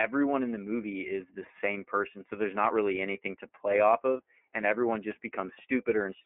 everyone in the movie is the same person, so there's not really anything to play off of, and everyone just becomes stupider and